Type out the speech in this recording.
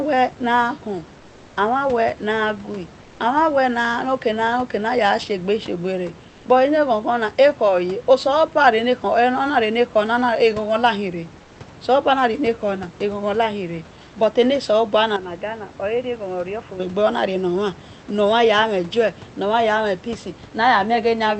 we̱h gha gui omhan weh na gha shie gbe yo shei gbere enegho ghona ekhor oye osenobua na rie na khor na eghon-ghon nahiri but enosenobua nu nagu nor mhan ya gha mhen joy nor mhan ya gha mhen peace agha